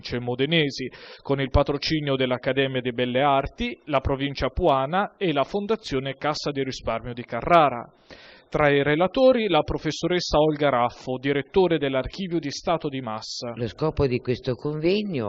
modenesi, con il patrocinio dell'Accademia di Belle Arti, la provincia Puana e la Fondazione Cassa di Risparmio di Carrara. Tra i relatori la professoressa Olga Raffo, direttore dell'Archivio di Stato di Massa. Lo scopo di questo convegno